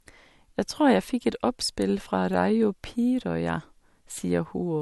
Jeg tror jeg fikk et oppspill fra Raio Piiroja, sier Hoås.